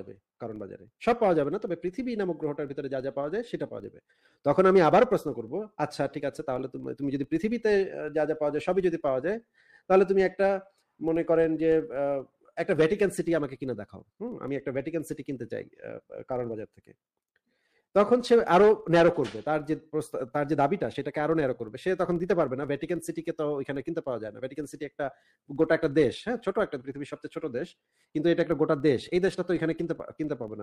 যাবে কারণ বাজারে সব পাওয়া যাবে না তবে পৃথিবী নামক গ্রহটার ভিতরে যা যা পাওয়া যায় সেটা পাওয়া যাবে তখন আমি আবার প্রশ্ন করব আচ্ছা ঠিক আছে তাহলে তুমি তুমি যদি পৃথিবীতে যা যা পাওয়া যায় সবই যদি পাওয়া যায় তাহলে তুমি একটা মনে করেন যে একটা ভ্যাটিকান সিটি আমাকে কিনে দেখাও হুম আমি একটা ভ্যাটিকান সিটি কিনতে চাই কারণ বাজার থেকে তখন সে আরো ন্যারো করবে তার যে তার যে দাবিটা সেটাকে আরো ন্যারো করবে সে তখন দিতে পারবে না ভ্যাটিকান সিটিকে তো ওইখানে কিনতে পাওয়া যায় না ভ্যাটিকান সিটি একটা গোটা একটা দেশ হ্যাঁ ছোট একটা পৃথিবীর সবচেয়ে ছোট দেশ কিন্তু এটা একটা গোটা দেশ এই দেশটা তো এখানে কিনতে কিনতে পাবো না